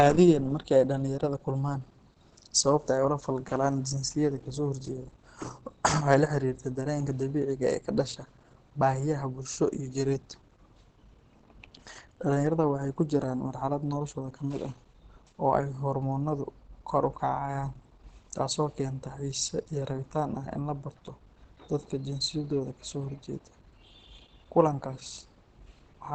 Cadiyan marka ay dhalinyarada kulmaan, sababta ay ula falgalaan jinsiyadda ka soo horjeeda waxay la xiriirtaa dareenka dabiiciga ah ee ka dhasha baahiyaha bulsho iyo jireed. Dhalinyarada waxay ku jiraan marxalad noloshooda ka mid ah oo ay hormoonadu kor u kacayaan, taas oo keenta xiise iyo rabitaan ah in la barto dadka jinsiyadda ka soo horjeeda. Kulankaas waxa